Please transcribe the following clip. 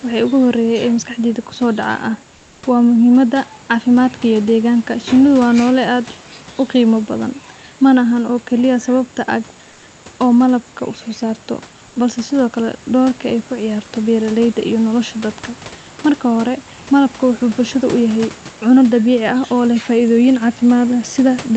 waxa ogu xoreeye oo maskaxdey kuso dhoco aya ah waa muhiimada caafimaadka iyo deegganka, shinida waa noole aad uqeyman badan malahan keliya sababta oo malabka uso saarta balse sidokale doorka ay kaciyarto beeraleyda iyo nolosha dadka marka hore malabka wuxuu bulshada uyahay cune dabiici ah oo leh faa'iidoyin caafimad leh sida